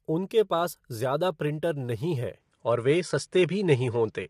उनके पास ज़्यादा प्रिंटर नहीं है और वे सस्ते भी नहीं होते।